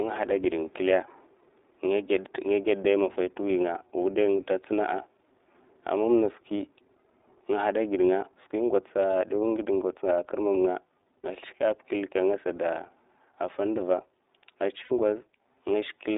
nga hadagid klik nga ged dai maffai tuwinga wudaing tatsina a mamna skwi nga hada gidnga skwi ingwatsa kar mamnga nga shika'a pa klika angasa fanndiva a tsi ngar